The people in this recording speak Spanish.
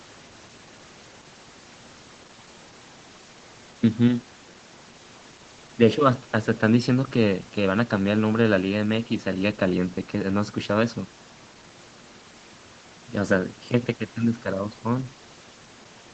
Ujú. De hecho, hasta, hasta están diciendo que, que van a cambiar el nombre de la Liga MX a Liga Caliente, que no has escuchado eso. O sea, gente que tan descarados son.